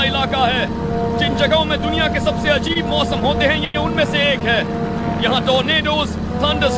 इलाका है जिन जगहों में दुनिया के सबसे अजीब मौसम होते हैं ये उनमें से एक है यहाँ टोर्नेडोज